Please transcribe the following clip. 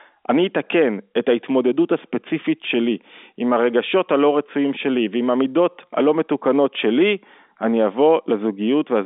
אני אתקן את ההתמודדות הספציפית שלי, עם הרגשות הלא רצויים שלי ועם המידות הלא מתוקנות שלי, אני אבוא לזוגיות